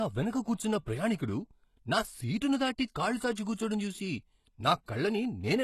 వెనుక కూర్చున్న ప్రయాణికుడు నా సీటుని దాటి కాళ్లు చాచి కూర్చోడం చూసి నా కళ్ళని నేనే